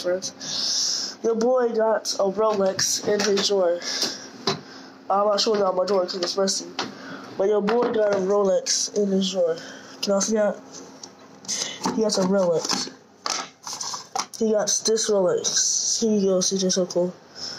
friends. The boy got a Rolex in his drawer. I'm not showing y'all my drawer because it's messy. But your boy got a Rolex in his drawer. Can I see that? He has a Rolex. He got this relic. Here you go, see so cool.